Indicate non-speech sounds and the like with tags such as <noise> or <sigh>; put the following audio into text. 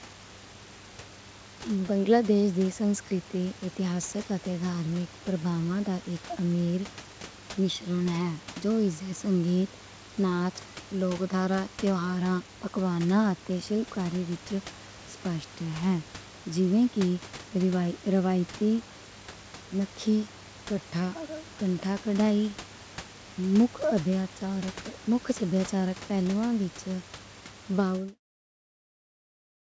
بنگلا دیش دی سنسکرتی، تاریخی تے دھارمِک پربھاؤں دا اک امیر مِشرن ہے۔ جو ایہنوں موسیقی، ناچ، لوک سنگیت، تہواراں، پکواناں اتے ہنر وچ واضح کردا ہے۔ جیویں کہ روایتی، <hesitation> نکشی، کنٹھا کڑھائی، <hesitation> مکھ پہلوؤں وچ، باول اتے بھاٹیالی